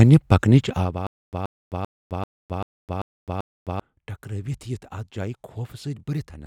پكنٕچ آواز ٹكرٲوِتھ یِتھ ، اتھ جایہ خوف سۭتۍ برِتھ انان